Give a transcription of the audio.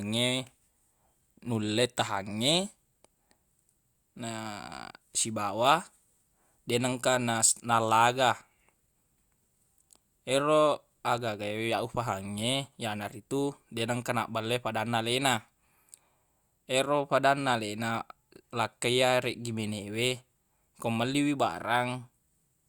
nulle tahangnge na sibawa deq nengka nas- nallaga yero agaga e ya ufahange yanaritu deq nengka nabbelle fadanna alena ero fadanna alena lakkai eyareggi bene we ko melli wi barang